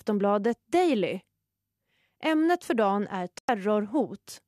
Aftonbladet Daily. Ämnet för dagen är terrorhot.